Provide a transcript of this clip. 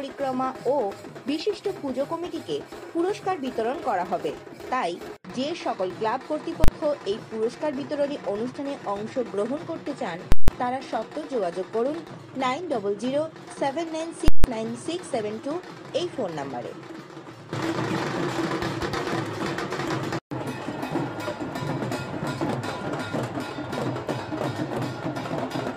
পরিক্রমা ও বিশিষ্ট পুজো কমিটিকে পুরস্কার বিতরণ করা হবে তাই যে সকল ক্লাব কর্তৃপক্ষ এই পুরস্কার বিতরণী অনুষ্ঠানে অংশগ্রহণ করতে চান তারা সত্য যোগাযোগ করুন nine double zero seven nine six nine six seven two এই ফোন নাম্বারে